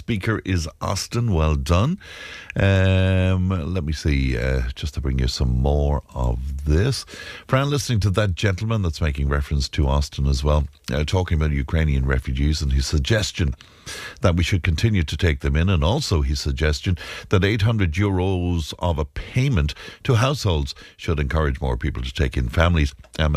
speaker is Austin. Well done." Um, let me see, uh, just to bring you some more of this. Fran, listening to that gentleman that's making reference to Austin as well, uh, talking about Ukrainian refugees and his suggestion that we should continue to take them in, and also his suggestion that 800 euros of a payment to households should encourage more people to take in families. I'm